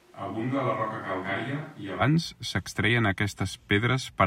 Abunda la roca calcària i abans, s'extreien aquestes pedres